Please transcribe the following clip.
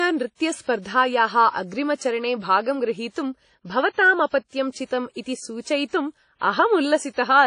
राष्ट्रियनृत्यस्पर्धायाः अग्रिमचरणे भागं ग्रहीतुं भवताम् अपत्यं चितम् इति सूचयितुम् अहम् उल्लसितः